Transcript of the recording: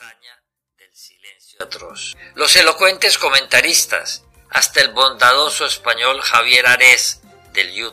hazaña del silencio atroz. Los elocuentes comentaristas, hasta el bondadoso español Javier Ares del